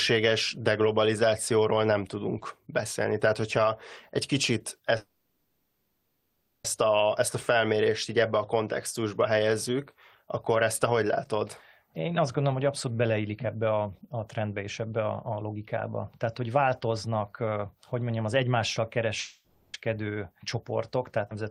szélsőséges deglobalizációról nem tudunk beszélni. Tehát, hogyha egy kicsit ezt a, ezt a felmérést így ebbe a kontextusba helyezzük, akkor ezt te hogy látod? Én azt gondolom, hogy abszolút beleillik ebbe a, a trendbe és ebbe a, a logikába. Tehát, hogy változnak, hogy mondjam, az egymással kereskedő csoportok, tehát